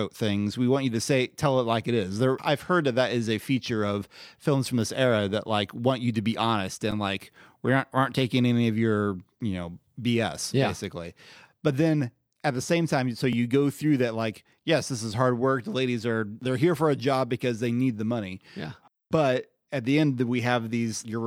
things we want you to say tell it like it is there i've heard that that is a feature of films from this era that like want you to be honest and like we aren't, aren't taking any of your you know bs yeah. basically but then at the same time so you go through that like yes this is hard work the ladies are they're here for a job because they need the money yeah but at the end we have these your